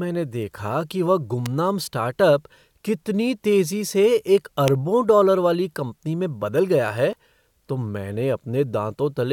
मैंने देखा कि वह गुमनाम स्टार्टअप कितनी तेज़ी से एक अरबों डॉलर वाली कंपनी में बदल गया है तो मैंने अपने दाँतों तले